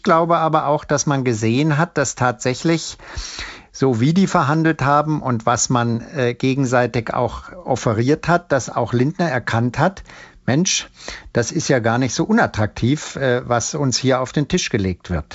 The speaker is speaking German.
glaube aber auch, dass man gesehen hat, dass tatsächlich so wie die verhandelt haben und was man äh, gegenseitig auch offeriert hat, dass auch Lindner erkannt hat, Mensch, das ist ja gar nicht so unattraktiv, äh, was uns hier auf den Tisch gelegt wird.